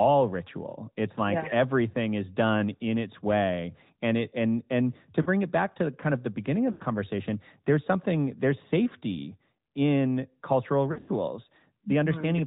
all ritual. It's like yeah. everything is done in its way. And it and and to bring it back to the, kind of the beginning of conversation, there's something there's safety in cultural rituals. The mm-hmm. understanding mm-hmm.